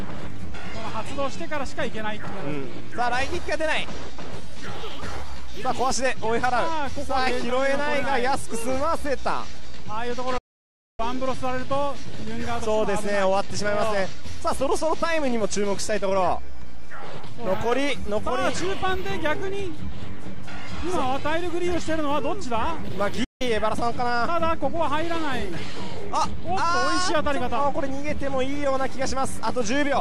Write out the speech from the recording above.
発動してからしかいけない、うん、さあライキックが出ないさあ小足で追い払うさあ拾えないが安く済ませたああいうところワンブロスされるとユンガードそうですね終わってしまいますねさあそろそろタイムにも注目したいところ残り残り中盤で逆に今はえるグリードしてるのはどっちだまあギリエバラさんかなただここは入らないあおっと美味しい当たり方これ逃げてもいいような気がしますあと10秒そ